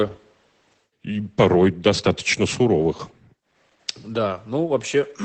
И порой достаточно суровых. Да, ну вообще